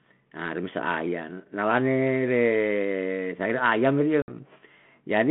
remesa aiyana. Na lane re saire ma aiya meri yo, jadi